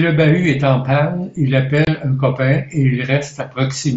le bahut est en panne, il appelle un copain et il reste à proximité.